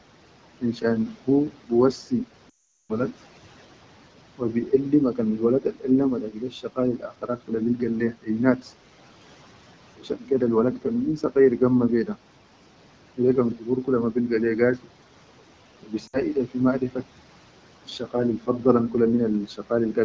finshan hu bi wassi walad wa biʼellima kan walad el; ellamoda, gide shaqayil akharat da bilga hayinat finsahn ke da walad kan min sakayir gamma beya da gide kan kubur kula ma bilga le ya gasi wa bi saʼida fi ma difat asshaqalil gaid